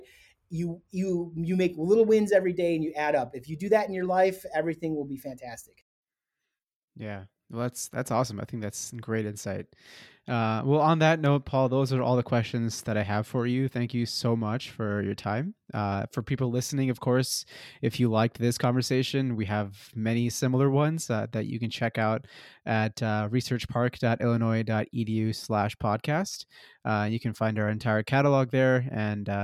you you you make little wins every day and you add up if you do that in your life everything will be fantastic yeah well, that's that's awesome. I think that's great insight. Uh, well, on that note, Paul, those are all the questions that I have for you. Thank you so much for your time. Uh, for people listening, of course, if you liked this conversation, we have many similar ones uh, that you can check out at uh, researchpark.illinois.edu/podcast. Uh, you can find our entire catalog there, and